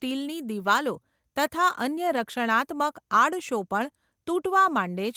સ્ટીલની દિવાલો તથા અન્ય રક્ષણાત્મક આડશો પણ તૂટવા માંડે